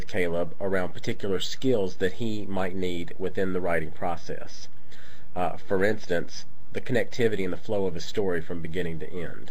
Caleb around particular skills that he might need within the writing process. Uh, for instance, the connectivity and the flow of his story from beginning to end.